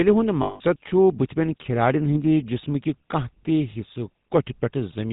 ہُنٛد مقصد چھُ بُتھِمٮ۪ن کھِلاڑین ہٕنٛدِ جسمکہِ کانٛہہ تہِ حِصہٕ کۅٹھِ پٮ۪ٹھ زمین